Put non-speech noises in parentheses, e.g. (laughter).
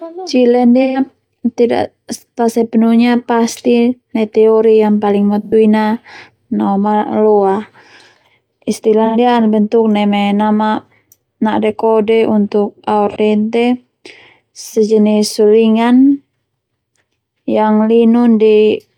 (noise) Chile ndia ta sepenuhnya bisa teori yang paling matua na no maloa istilah ndia ala bentuk neme nade kode untuk sejenis sulingan yang linun di